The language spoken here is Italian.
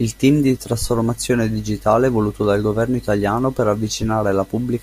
Il team di trasformazione digitale voluto dal Governo italiano per avvicinare la pubblica